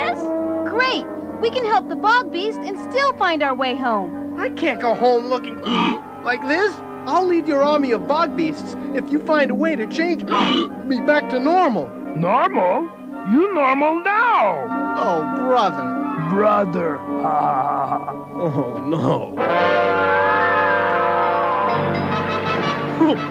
Great. We can help the bog beast and still find our way home. I can't go home looking like this. I'll lead your army of bog beasts if you find a way to change me back to normal. Normal? You normal now. Oh, brother brother. oh no.